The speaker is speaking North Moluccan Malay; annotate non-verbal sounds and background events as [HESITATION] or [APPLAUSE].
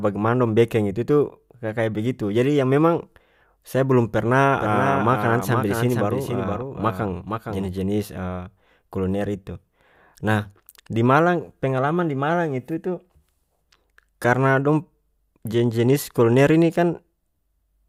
bagimana dong bekeng itu- itu kaya-kaya begitu jadi yang memang saya blum pernah [HESITATION] makang nanti sampe disini baru [HESITATION] makang jenis-jenis [HESITATION] kuliner itu nah di malang pengalaman di malang itu- itu karna dong p jen- jenis kuliner ini kan